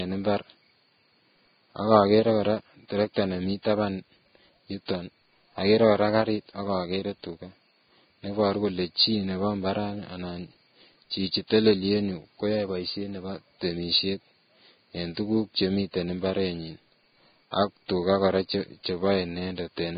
eng mbar, ako agere kora karit akere kora tuga neparu kole chi nebo mbaret ni anan chi netelelie yuu koyai boishet nebo temishet eng tuguk chemite mbaret nyi ak tuga kora chebo inendet eng